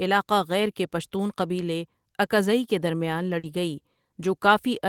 علاقہ غیر کہ پشتون قبیلے اکا زئی کہ درمیان لڑی گئی جو کافی